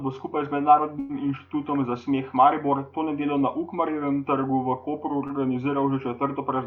bo skupaj z Mednarodnim inštitutom za smeh Maribor to nedeljo na Ukmarjevem trgu v Kopru organiziral že četrto